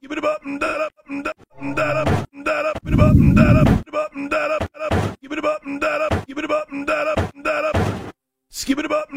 Skip it up and that up, and that up, and that up, and that up, and that up, and that up, and that up, and up. Skip it up and that up. Skip it up and that up, and that up. Skip it up